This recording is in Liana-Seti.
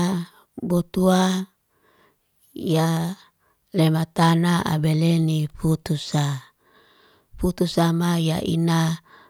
botua, ya lematana abele ni futusa. Futusa mai ya ina,